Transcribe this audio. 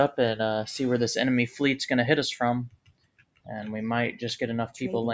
up and uh, see where this enemy fleet's going to hit us from. And we might just get enough people